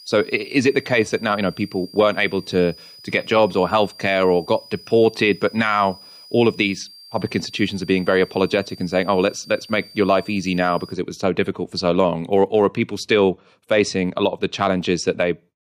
So is it the case that now you know people weren't able to to get jobs or healthcare or got deported, but now all of these public institutions are being very apologetic and saying, "Oh, let's let's make your life easy now because it was so difficult for so long," or or are people still facing a lot of the challenges that they